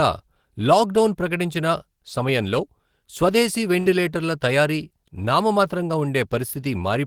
lock down ప్రకటించిన సమయంలో స్వదేశీ వెంటిలేటర్ల తయారీ నామమాత్రంగా ఉండే పరిస్థితి